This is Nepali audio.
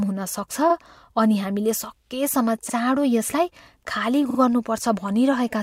हुन सक्छ अनि हामीले सकेसम्म चाँडो यसलाई खाली गर्नुपर्छ भनिरहेका